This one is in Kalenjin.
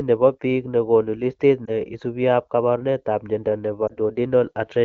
ne po biik ko konu listiit isubiap kaabarunetap mnyando ne po Duodenal atresia.